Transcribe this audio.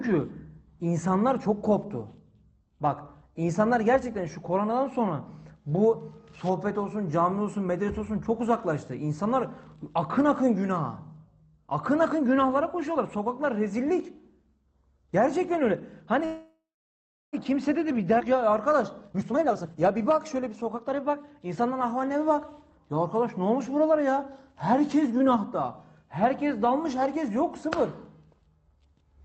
Çünkü insanlar çok koptu. Bak insanlar gerçekten şu koronadan sonra bu sohbet olsun, cami olsun, medrese olsun çok uzaklaştı. İnsanlar akın akın günah, Akın akın günahlara koşuyorlar. Sokaklar rezillik. Gerçekten öyle. Hani kimsede de bir dert yok ya arkadaş. Müslüman evladısın. Ya bir bak şöyle bir sokaklara bir bak. İnsanların ahvaline bir bak. Ya arkadaş ne olmuş buralara ya? Herkes günahta. Herkes dalmış, herkes yok sıfır.